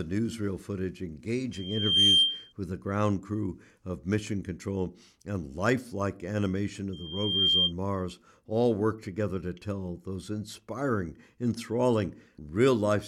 newsreel footage, engaging interviews with the ground crew of Mission Control, and lifelike animation of the rovers on Mars all work together to tell those inspiring, enthralling, real life